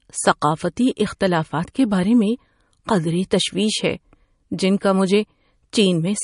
ثقافتی اختلافات کے بارے میں قدرے تشویش ہے جن کا مجھے چین میں